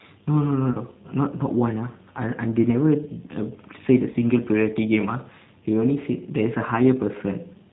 no no no no not not one ah I I they never uh say the singular purity game ah they only said there is a higher person